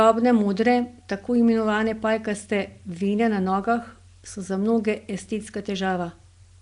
Drobne modre, tako imenovane pajkaste vene na nogah so za mnoge estetska težava.